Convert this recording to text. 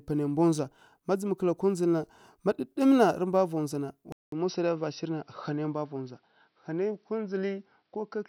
panai mbwa ndzwa. Má dzǝm kǝla kondzǝl na ma ɗǝɗǝm na rǝ mbwa va ndzwa na, wa to ma swarǝ ya gha shirǝ na ha nai mbwa va ndzwa. Ha nai kondzǝli, ko ká